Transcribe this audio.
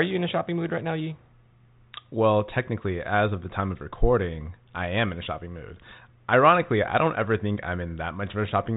you in a shopping mood right now, Yi? Well, technically, as of the time of recording, I am in a shopping mood. Ironically, I don't ever think I'm in that much of a shopping